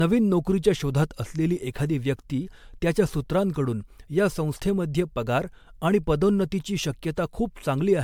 नवीन नोकरीच्या शोधात असलेली एखादी व्यक्ती त्याच्या सूत्रांकडून या संस्थेमध्ये पगार आणि पदोन्नतीची शक्यता खूप चांगली